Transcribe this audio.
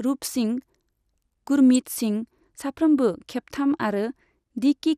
रूप सिंह, गुरमीत सिंह, साफ्रोमबो खेबथाम आरो डिकी